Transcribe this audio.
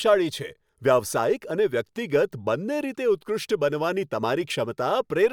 છે. વ્યવસાયિક અને વ્યક્તિગત બંને રીતે ઉત્કૃષ્ટ બનવાની તમારી ક્ષમતા